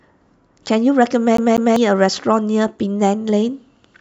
can you recommend me a restaurant near Penang Lane